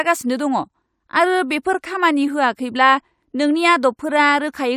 नाजागासिनो दङ, आरो बेफोर खामानि होआखैब्ला नोंनि आदबफोरा रोखायै